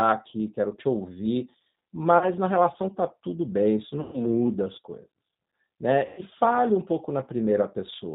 aqui, quero te ouvir, mas na relação tá tudo bem, isso muda as coisas. Né? fale um pouco na primeira pessoa,